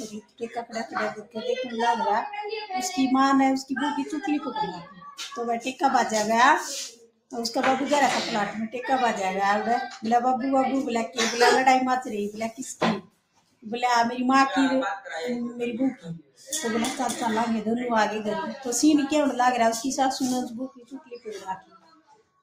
रही तो टेका खड़ा खड़ा देख के देखने लग रहा उसकी माँ ने उसकी बू की चुटली पकड़ ली तो भाई टेका बाजा गया और तो उसका बाबू जा रहा था प्लाट में टेका बजाएगा बोला बोला बाबू बाबू बोला के बोला लड़ाई मच रही बोला किसकी बोला मेरी माँ की मेरी बू की तो बोला चल चल आगे दोनों आगे गई तो सीन क्या लग रहा उसकी सासू ने बू की चुटली पे उड़ा की